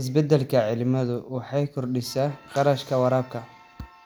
Isbeddelka cimiladu waxay kordhisay kharashka waraabka.